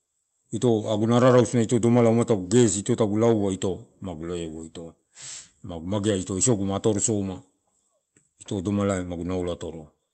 aguna ara arausu eh magulo, ua, magu magea isogu atorosoma iito domalai magu naulo atoro,